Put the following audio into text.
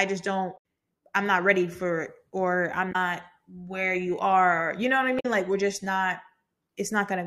just don't, I'm not ready for, or I'm not where you are. You know what I mean? Like we're just not it's not going to